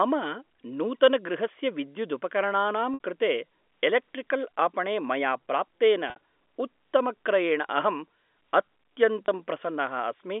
मम नूतनगृहस्य विद्युदुपकरणानां कृते एलेक्ट्रिकल् आपणे मया प्राप्तेन उत्तमक्रयेण अहम् अत्यन्तं प्रसन्नः अस्मि।